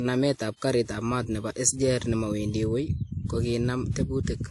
Kanamet ab garitab mat nebo SGR'nemowendi wui ,kokinam tebutik .